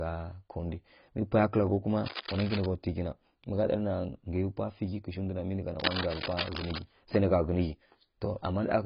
ka ndwi, mi pwaya kǝla ghaw kuma mi wana nggyi nǝ gha tu ghyi na ma gha ɗarǝ na ngǝvǝ pwa tu ghyi na mi nǝ gha zha na wa ngaivǝ pwa ghǝn ghya gha sai nǝ gha ghǝnǝ ghyi. To ama ɗarǝ